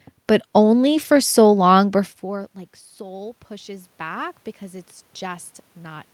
but only for so long before like soul pushes back because it's just not